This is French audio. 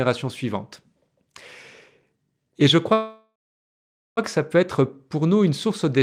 génération suivante. Et je crois que ça peut être pour nous une source